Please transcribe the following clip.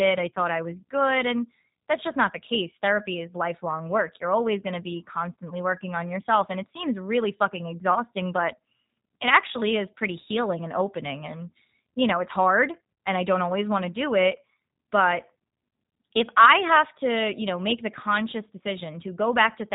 it. I thought I was good. And that's just not the case. Therapy is lifelong work. You're always going to be constantly working on yourself. And it seems really fucking exhausting, but it actually is pretty healing and opening. And, you know, it's hard and I don't always want to do it, but if I have to, you know, make the conscious decision to go back to